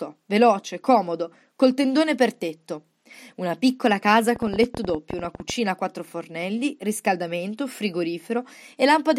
veloce, comodo, col tendone per tetto, una piccola casa con letto doppio, una cucina a quattro fornelli, riscaldamento, frigorifero e lampade